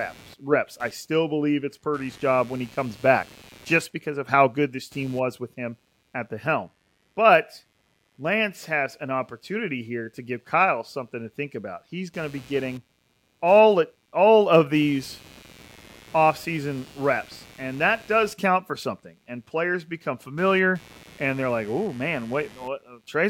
reps. Reps, I still believe it's Purdy's job when he comes back, just because of how good this team was with him at the helm. But Lance has an opportunity here to give Kyle something to think about. He's going to be getting all all of these offseason reps, and that does count for something. And players become familiar, and they're like, "Oh man, wait, what, uh, Trey's